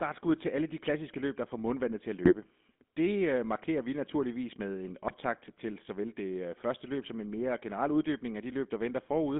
startskud til alle de klassiske løb, der får mundvandet til at løbe. Det øh, markerer vi naturligvis med en optakt til såvel det øh, første løb som en mere generel uddybning af de løb, der venter forud.